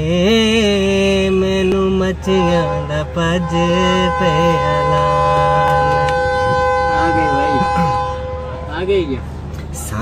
ਨਹੀਂ ਮੈਨੂੰ ਮੱਛੀਆਂ ਦਾ ਪੱਜ ਪਿਆਲਾ ਆ ਗਏ ਭਾਈ ਆ ਗਏ ਜੀ